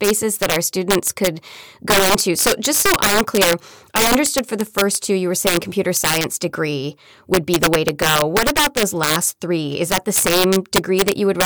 spaces that our students could go into. So just so I'm clear, I understood for the first two you were saying computer science degree would be the way to go. What about those last 3? Is that the same degree that you would